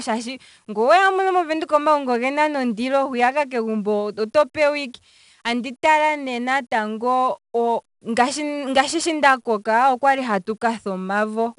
shaashi, nge oweya muno movenduka omagungu ogena nondilo, hwiyaka kegumbo oto pewa ike, andi tala ne natango, ngaashi shinda koka, okwali hatu katha omavo,